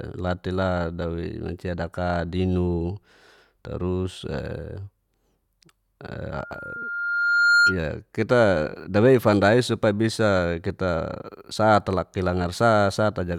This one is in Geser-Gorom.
latela dawei mancia daka' dinu. Tarus kita dawei fandai supaya bisa kita sateak kilangarsa satajaga